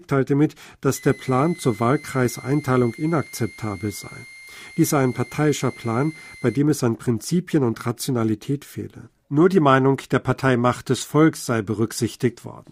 teilte mit, dass der Plan zur Wahlkreiseinteilung inakzeptabel sei. Dies sei ein parteiischer Plan, bei dem es an Prinzipien und Rationalität fehle. Nur die Meinung der Partei Macht des Volks sei berücksichtigt worden.